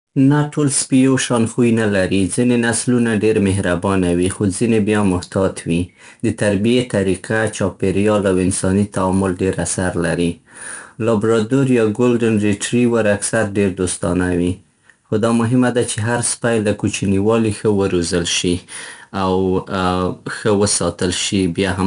نه، ټول سپي یو شان خوی نه لري. ځینې نسلونه ډېر مهربانه وي، خو ځینې بیا محتاط وي. د تربيې طریقه، چاپېریال، او انساني تعامل ډېر اثر لري. لابرادور یا ګولډن ریټریور اکثر ډېر دوستانه وي. خو دا مهمه ده چې هر سپی له کوچنیوالي ښه وروزل شي او ښه وساتل شي، بيا